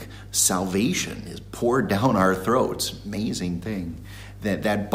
Salvation is poured down our throats. Amazing thing. That, that